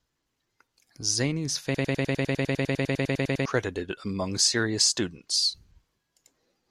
Zani's famous discredited among serious students.